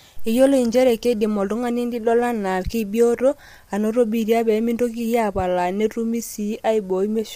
iyiolou injere keidim oltung'ani lidol enaa kebioto anoto biitia pee mintokiki aapalaa netumi sii aibooi